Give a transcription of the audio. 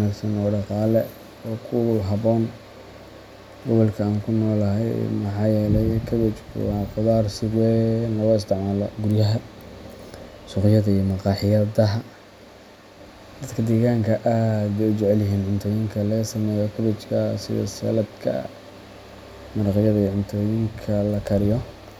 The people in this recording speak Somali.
wanaagsan oo dhaqaale oo ku habboon gobolka aan ku noolahay maxaa yeelay kaabajku waa khudaar si weyn looga isticmaalo guryaha, suuqyada iyo makhaayadaha. Dadka deegaanka aad bay u jecel yihiin cuntooyinka laga sameeyo kaabajka sida saladka, maraqyada iyo cuntooyinka la kariyo.